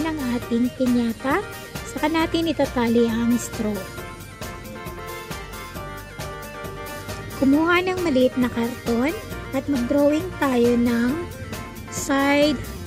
ang ating pinyata. Saka natin itatali ang straw. Kumuha ng maliit na karton at mag-drawing tayo ng side